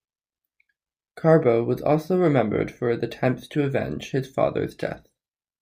Carbo was also remembered for his attempts to avenge his father's death.